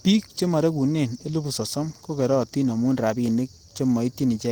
Bik chemarekune elipu sosom kokeratin amu robinik chemaityi